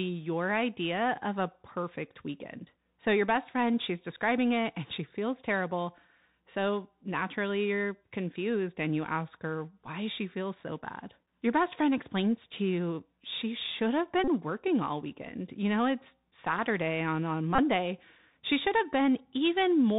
be your idea of a perfect weekend. So, your best friend, she's describing it and she feels terrible. So, naturally, you're confused and you ask her why she feels so bad. Your best friend explains to you she should have been working all weekend. You know, it's Saturday on, on Monday. She should have been even more